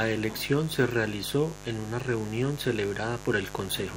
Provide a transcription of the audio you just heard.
elección se realizó en una reunión celebrada por el Concejo.